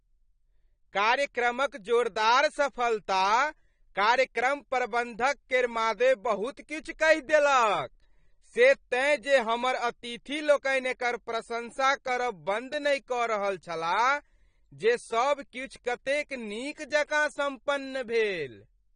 कार्यक्रमक जोरदार सफलता, कार्यक्रम प्रबंधक केर मादे बहुत किछु कहि देलक, से तेँ जे हमर अतिथि लोकनि एकर प्रशंसा करब बन्द नहि कऽ रहल छलाह जे सब किछु कतेक नीक जकाँ सम्पन्न भेल।